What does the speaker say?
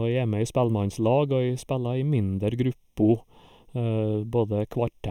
jeg er med i spellemannslag, og jeg speller i mindre grupper, både kvartett